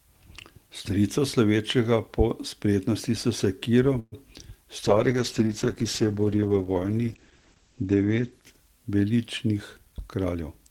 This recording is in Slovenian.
Strica, slovečega po spretnosti s sekiro, starega strica, ki se je boril v vojni Devetbeličnih kraljev.